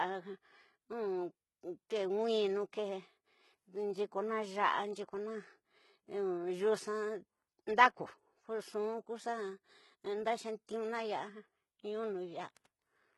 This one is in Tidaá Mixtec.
ni ke winu nyikona yara nyikona yuxa ndaku nxu ku xetiunu ya'a ñuunu ya'a.